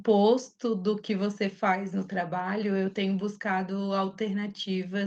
oposto do que você faz no trabalho, eu tenho buscado alternativas